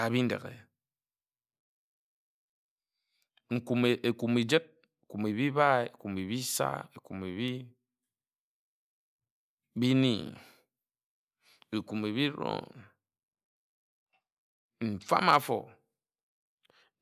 bindeghe nkumi ekumi jid nkumi ebi bae nkumi ebi nsa nkumi ebi bi ni nkumi ebi eroń nfam āfo